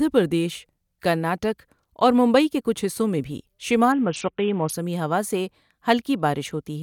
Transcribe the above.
پردیش، کرناٹک اور ممبئی کے کچھ حصوں میں بھی شمال مشرقی موسمی ہوا سے ہلکی بارش ہوتی